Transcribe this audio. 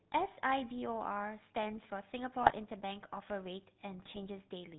S I B O R stands for Singapore Interbank Offer Rate and changes daily